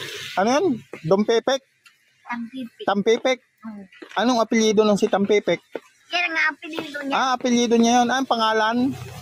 Ano yun? Dompepek? Tampepek. Tampepek? Anong apelyido ng si Tampepek. Yan ang apelido niya. Ah, apelido niya yun. Ah, ang pangalan?